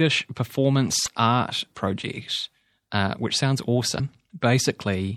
performance art project, uh, which sounds awesome. Basically,